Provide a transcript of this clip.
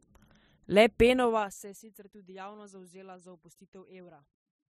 Le Penova se je sicer tudi javno zavzela za opustitev evra.